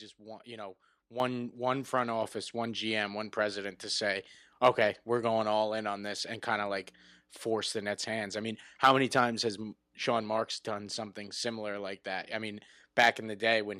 just one you know one one front office one gm one president to say okay we're going all in on this and kind of like force the nets hands i mean how many times has sean marks done something similar like that i mean back in the day when